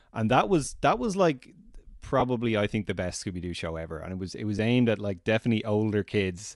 and that was that was like probably I think the best Scooby Doo show ever, and it was it was aimed at like definitely older kids